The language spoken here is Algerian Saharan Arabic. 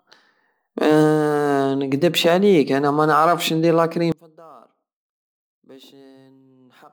منكدبش عليك انا منعرفش ندير لاكريم فالدار بش نحقق